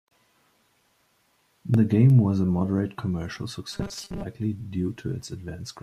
The game was a moderate commercial success, likely due to its advanced